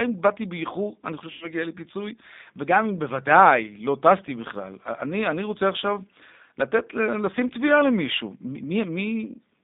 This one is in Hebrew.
אם באתי באיחור, אני חושב שמגיע לי פיצוי, וגם אם בוודאי לא טסתי בכלל. אני, אני רוצה עכשיו לתת, לשים תביעה למישהו. מי, מי,